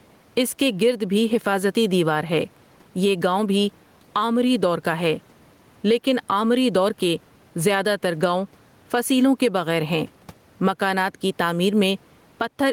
اس کے گرد بھی حفاظتی دیوار ہے یہ گاؤں بھی آمری دور کا ہے لیکن آمری دور کے زیادہ تر گاؤں فصیلوں کے بغیر ہیں مکانات کی تعمیر میں پتھر